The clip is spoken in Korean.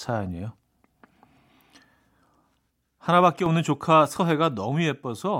사연이에요. 하나밖에 없는 조카 서해가 너무 예뻐서